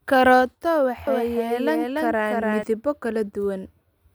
Karooto waxay yeelan karaan midabo kala duwan.